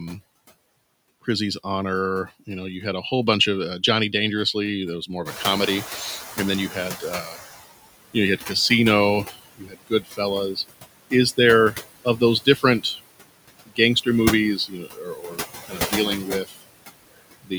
Prizzi's Honor. You know, you had a whole bunch of uh, Johnny Dangerously. That was more of a comedy, and then you had uh, you know you had Casino, you had Goodfellas. Is there of those different gangster movies, you know, or, or kind of dealing with